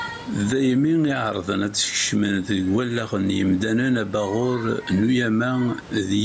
Daymi i εerrḍen ad skecmen deg wallaɣen n yimdanen abaɣur n ugama d